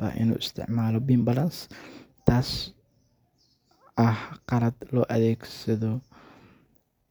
inuu isticmala beam balance taas ah qalab lo adeegsadho